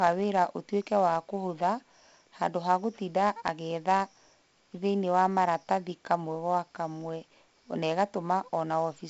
wĩra ũtuĩke wa kũhũtha, handũ ha gũtinda agĩetha thĩiniĩ wa maratathi kamwe gwa kamwe. Ona ĩgatũma ona obici